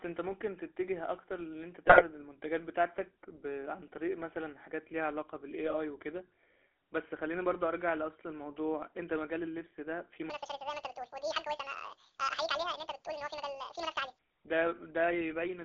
انت ممكن تتجه اكتر لان انت تعرض المنتجات بتاعتك ب... عن طريق مثلا حاجات ليها علاقة بالاي اي وكده بس خلينا برضو ارجع لاصل الموضوع انت مجال اللبس ده فيه منافسة شرسة زي ما انت بتقول ودي حاجة كويسة انا آه، احييك عليها ان انت بتقول ان هو في مجال في منافسة عالية ده ده يبين